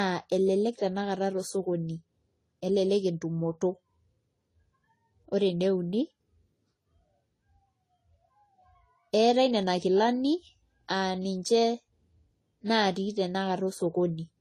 naa elelek tanakata tosokoni, elelek entumoto ore ene uni eetai nena kilani aa ninche naatii tanakata osokoni